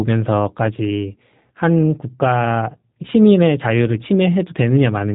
보면서까지 한 국가 시민의 자유를 침해해도 되느냐